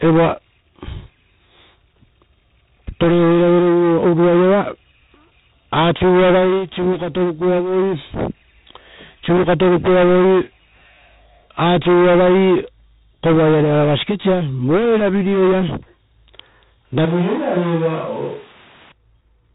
evoa tore ovoi ravere urua iava, aasi ura rai, sivukato rukue avoi, sivukato rukue avoi, asi ura rai. Kovoa iare ora vasikesia, vore ravireo ia. Ravireo ia ari evoa